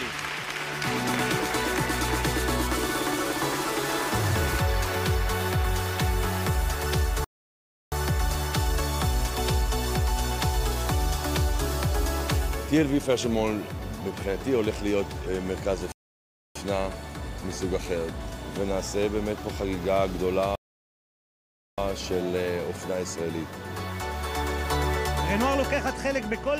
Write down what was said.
TLV פרשמול מבחינתי הולך להיות אה, מרכז אופנה מסוג אחר. ונעשה באמת פה חגיגה גדולה של אה, אופנה ישראלית. רנואר לוקחת חלק בכל